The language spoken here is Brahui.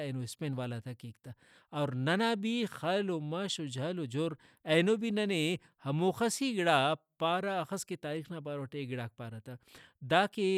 اینو اسپین والا تا کیک تہ اور ننا بھی خل ؤ مش ؤ جھل ؤ جھر اینو بھی ننے ہموخس ہی گڑا پارہ ہخس کہ تاریخ نا باروٹی گڑاک پارہ تہ داکہ